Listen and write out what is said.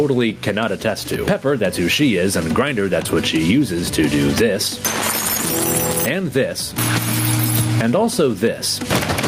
totally cannot attest to. Pepper, that's who she is, and Grinder, that's what she uses to do this, and this, and also this